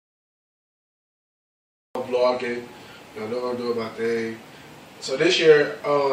know I'm vlogging. Y'all know I'm doing my thing. So this year, um,